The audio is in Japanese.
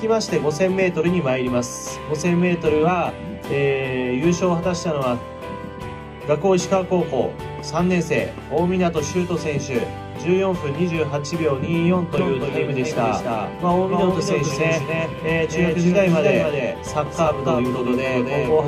きまして 5000m に参ります。5000m は、えー、優勝を果たしたのは、学校石川高校3年生、大湊修斗選手、14分28秒24というタイムでした。まあ、大見音選手ね、えー、中学時代までサッカー部ということで、高校